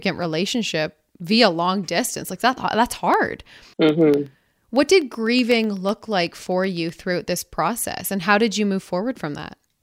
relationship via long distance. Like that that's hard. Mm-hmm. What did grieving look like for you throughout this process, and how did you move forward from that?